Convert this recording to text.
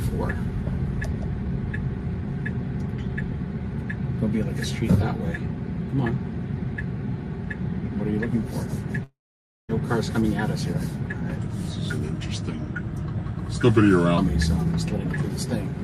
before. It'll be like a street that way. Come on. What are you looking for? no cars coming at us here. this is an interesting... There's nobody around me, so I'm just letting it do its thing.